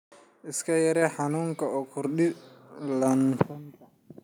Iska yaree xanuunka oo Kordhi ladnaanta.